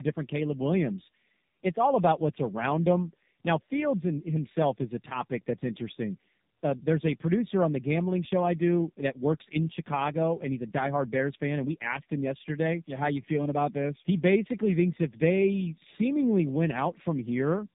different Caleb Williams. It's all about what's around him. Now, Fields in himself is a topic that's interesting. Uh, there's a producer on the gambling show I do that works in Chicago, and he's a diehard Bears fan. And we asked him yesterday, yeah, "How you feeling about this?" He basically thinks if they seemingly win out from here,